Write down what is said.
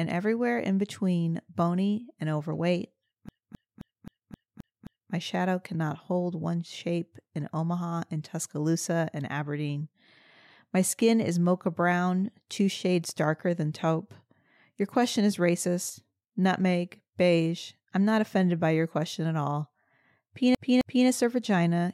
and everywhere in between, bony and overweight, my shadow cannot hold one shape in Omaha and Tuscaloosa and Aberdeen. My skin is mocha brown, two shades darker than taupe. Your question is racist. Nutmeg, beige. I'm not offended by your question at all. Penis or vagina,